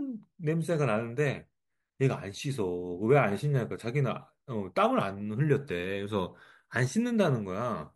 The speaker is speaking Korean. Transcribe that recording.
냄새가 나는데 얘가 안 씻어. 왜 안 씻냐니까 자기는 어, 땀을 안 흘렸대. 그래서 안 씻는다는 거야.